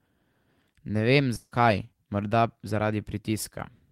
Ne vem zakaj, morda zaradi pritiska.